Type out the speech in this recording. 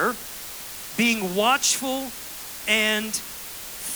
being watchful and